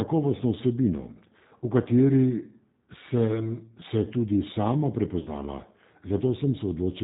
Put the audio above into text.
kakovostno vsebino, v kateri sem se tudi sama prepoznala, zato sem se odločila